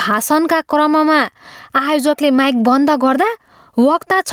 भाषणका क्रममा आयोजकले माइक बन्द गर्दा वक्ता